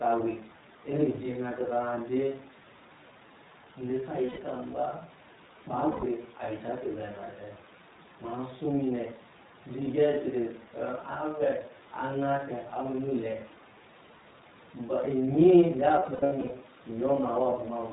sa we iri oje onacɛ sa na je ende sa yika mu ba kpaa ankuri a jucasi ovɛ onacɛɛ ema suŋ emi ne aje gyɛp a cecet avɛ anace a we ni elem onyi wa kpɛ mu onyɔɔ wa bwoma mu.